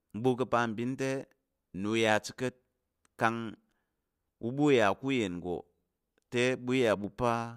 ɓu ka̱ apabin te na u ya chi ka̱t kang u ɓa u yà ká̱ uyen nggo te ɓu iya ɓu pa